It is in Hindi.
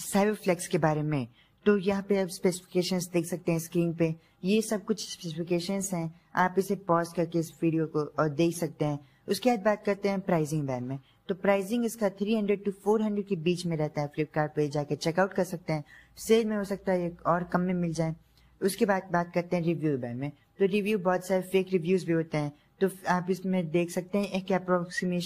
साइबर फ्लेक्स के बारे में तो यहाँ पे आप स्पेसिफिकेशन देख सकते हैं स्क्रीन पे ये सब कुछ स्पेसिफिकेशन हैं आप इसे पॉज करके इस वीडियो को और देख सकते हैं उसके बाद बात करते हैं प्राइसिंग बैंड में तो प्राइसिंग इसका 300 टू फोर हंड्रेड के बीच में रहता है फ्लिपकार्ट पे जाके चेकआउट कर सकते हैं सेल में हो सकता है और कम में मिल जाए उसके बाद बात करते हैं रिव्यू बैंड में तो रिव्यू बहुत सारे फेक रिव्यूज भी होते हैं तो आप इसमें देख सकते हैं एक अप्रोक्सीमेशन